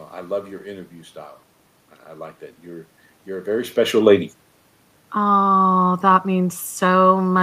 I love your interview style. I, I like that. You're you're a very special lady. Oh, that means so much